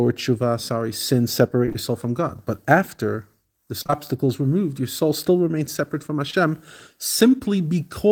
tshuva, sorry, sins separate your soul from God. But after this obstacle is removed, your soul still remains separate from Hashem simply because